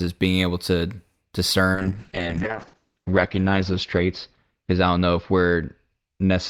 is being able to discern and yeah. recognize those traits. Because I don't know if we're